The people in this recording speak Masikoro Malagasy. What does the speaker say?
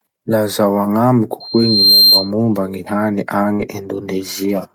Lazao agnamiko hoe gny mombamomba gny hany agny Indonezia?